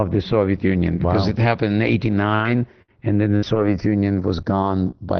of the Soviet Union because wow. it happened in 89 and then the Soviet Union was gone by